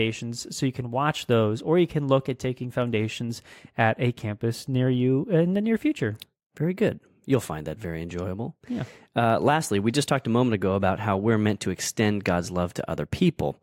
foundations so you can watch those or you can look at taking foundations at a campus near you in the near future. Very good. You'll find that very enjoyable. Yeah. Uh, lastly, we just talked a moment ago about how we're meant to extend God's love to other people.